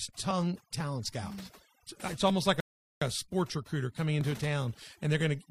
tongue talent scouts it's almost like a sports recruiter coming into a town and they're going to